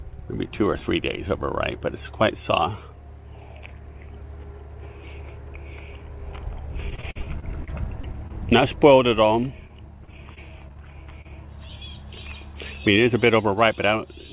maybe two or three days overripe, but it's quite soft. Not spoiled at all. I mean, it is a bit overripe, but